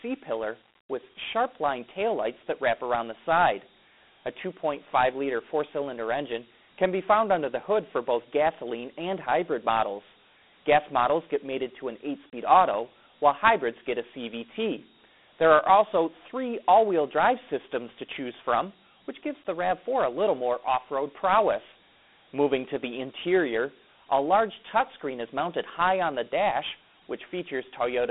C pillar with sharp line taillights that wrap around the side. A 2.5 liter four cylinder engine can be found under the hood for both gasoline and hybrid models. Gas models get mated to an 8 speed auto, while hybrids get a CVT. There are also three all wheel drive systems to choose from which gives the RAV4 a little more off-road prowess. Moving to the interior, a large touchscreen is mounted high on the dash, which features Toyota's